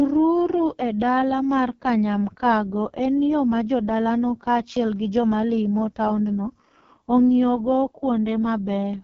Ndururu e dala mar Kanyamkago, en yo ma jo dalano kaachiel gi joma limo taondno ong'iyogo kuonde mabeyo.